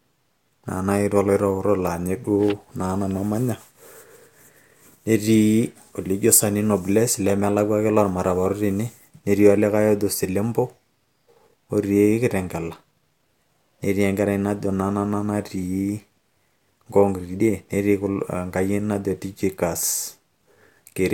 naaji toloitoktok laa nye duo naa nanu amanya netii olijo Sanino bless lemelakua ake lormatapato tene netii olikay ojo Selempo otii kitengela netii enkerai najo Nanana natii Ngong tidie netii enkayieni najo Tychicus keret